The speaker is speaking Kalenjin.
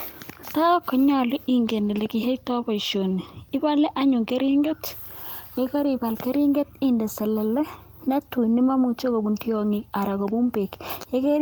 Tai konyolu ingen ole kiyaitoi boisioni, ipole anyun keringet ye keripaal keringet inde selele netui nemaimuchei kobun tiongik anan kobun beek, ye